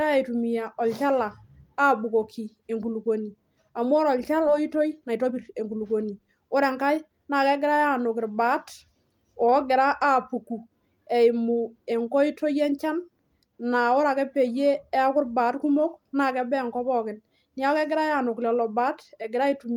aitumia olchala aabukoki enkulukuoni. Amu ore olchala oitoi naitopirr enkulukuoni. Ore engai naa kegirai anuk ilbaat oogira apuku eimu enkoitoi enchan naa ore ake peyie eaku ilbaat kumok naake ebaa enkop pookin. Neaku egirai anuk lelo baat agiria aitumia